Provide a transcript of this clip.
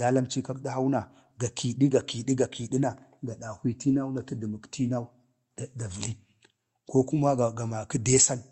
dəzalam ci kan ədhau na ga kiidi ga kiidi ga kiidi na ga dahwii tinau na tədəmək tinau davəli, kokuma ga makə deesan,